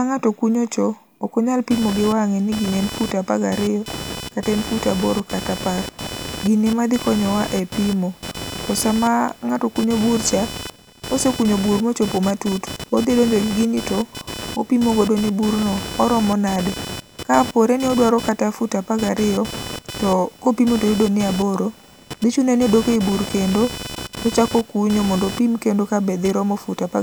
ng'ato kunyo cho ok onyal pimo gi wang'e ni gini en fut apar gariyo, kata en fut aboro kata apar, gini ema dhi konyowa e pimo. To sama ng'ato kunyo bur cha, kosekunyo bur mochopo matut, odhi donjo gi gini to opimo godo ni burno, oromo nade. Kapore ni odwaro kata fut apar gariyo, to kopimo toyudo ni aboro, dhi chune ni odok ei bur kendo tochak okunyo mondo opim kendo ka dhi romo fut apar ga.